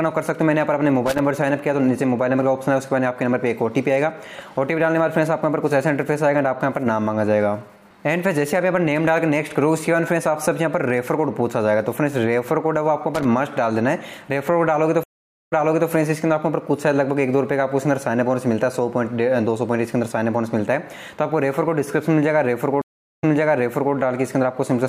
करना कर सकते हो मैंने यहाँ पर अपने मोबाइल नंबर साइनअप किया तो नीचे मोबाइल नंबर का ऑप्शन है उसके बाद आपके नंबर पर एक ओ आएगा ओ डालने के बाद फ्रेंड्स आपके यहाँ पर कुछ ऐसा इंटरफेस आएगा आपके यहाँ पर नाम मांगा जाएगा एंड फिर जैसे आप यहाँ पर नेम डाल के नेक्स्ट करो उसके बाद फ्रेंड्स आप सब यहाँ पर रेफर कोड पूछा जाएगा तो फ्रेंड्स रेफर कोड अब आपको पर मस्ट डाल देना है रेफर कोड डालोगे तो फ्रेंड्स इसके अंदर आपको पर कुछ शायद लगभग एक दो रुपये का आपको उसके अंदर साइन बोनस मिलता है सौ पॉइंट दो सौ पॉइंट इसके अंदर साइन बोनस मिलता है तो आपको रेफर कोड डिस्क्रिप्शन मिल जाएगा रेफर कोड डाल के इसके अंदर आपको से